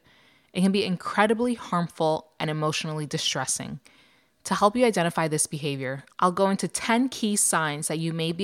It can be incredibly harmful and emotionally distressing. To help you identify this behavior, I'll go into 10 key signs that you may be